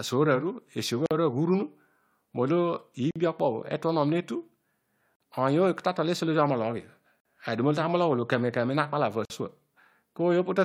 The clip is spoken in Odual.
asoor aru esiobho aru aghuurunu molo iibi okpobho etuouom na etu oiy ooy kuta tol esi olo odi omologhio aduma lo ta mologh olo